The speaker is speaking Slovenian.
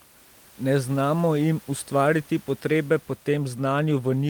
Ne znamo jim ustvariti potrebe po tem znanju v